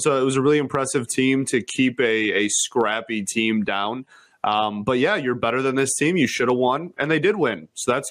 a, it was a really impressive team to keep a, a scrappy team down. Um, but yeah, you're better than this team. You should have won, and they did win, so that's